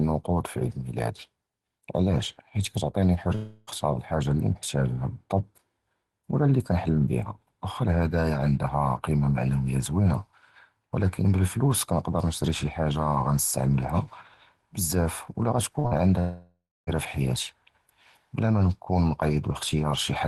הַנְּקוּד פִי עִיד מִילָאדִי, עַלַאש? חִית קִתְעַטִי לִיָּא חֻרִיָּה נִכְתַחַר הַחַאגָה לִי מֻחְתַאגָּה בַּדַּקִיק, וְלָא לִי קִנְחְלָם בִּיה, וְלָקִין הַהֲדָאִיָּא עַנְדְהוּ קִימְתּוּ מַעְנָוִיָּה זְווִינָה, וְלָקִין בַּפֻלוּס קִנְקַדַּר נִשְּרִי חַאגָה גַּנִּסְתַעְמַלְּהָ בְּזַאפ וְלָא קִתְקוּן עַנְדְהוּ חַיַאתִי בְּלָא מַא נִקוּן מֻקַיַד בִּכְתַחַר שִי חַד